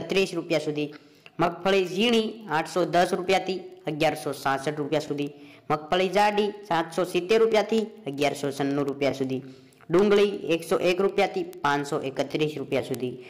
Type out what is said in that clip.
એકત્રીસ રૂપિયા સુધી મગફળી ઝીણી આઠસો દસ રૂપિયાથી અગિયારસો સાસઠ રૂપિયા સુધી મગફળી જાડી સાતસો સિત્તેર રૂપિયાથી અગિયારસો છન્નું રૂપિયા સુધી ડુંગળી એકસો એક રૂપિયાથી પાંચસો એકત્રીસ રૂપિયા સુધી